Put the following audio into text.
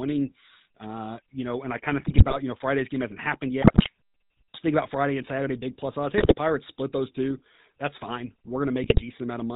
winning, uh, you know, and I kind of think about, you know, Friday's game hasn't happened yet think about Friday and Saturday, big plus odds. Hey, if the Pirates split those two, that's fine. We're going to make a decent amount of